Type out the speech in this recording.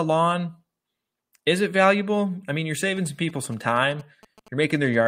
a lawn, is it valuable? I mean, you're saving some people some time. You're making their yard